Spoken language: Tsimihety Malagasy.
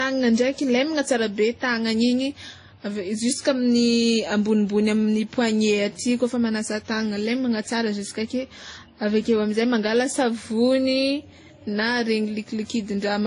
tagnagna ndraika, lemana tsara be tagnagna igny ave- jiska amin'ny ambonimbony amin'ny poignet aty kôfa magnasa tagnagna lemagna tsara juska ake aveke amizay mangala savony na regny likilikidindraha